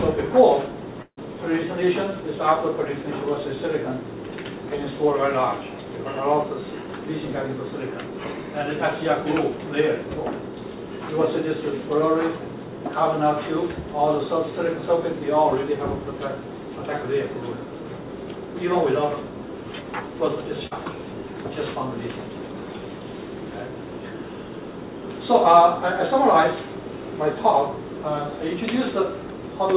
show before precipitation is after precipitation versus silicon can store very large. You can also lithium chemical silicon. And the has group there. It was just see this carbon carbonyl all the silicon surface, they all really have a protect, protect layer glue. You without first discharge, just from the lithium. So uh, I, I summarize my talk. Uh, I introduced the, how do